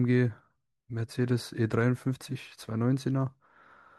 AMG Mercedes E53 219er